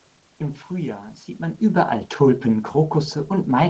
Im Frühjahr sieht man überall Tulpen, Krokusse und Maiglöckchen